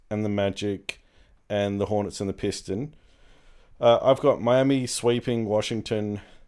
and the Magic, and the Hornets and the Piston. Uh, I've got Miami sweeping Washington,